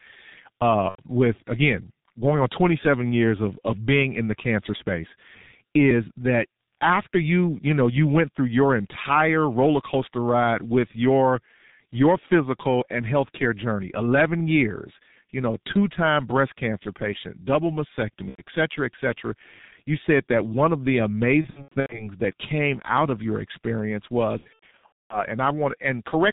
uh, with again, going on 27 years of, of being in the cancer space, is that after you, you know, you went through your entire roller coaster ride with your your physical and healthcare journey 11 years you know two-time breast cancer patient double mastectomy etc etc you said that one of the amazing things that came out of your experience was uh, and i want and correct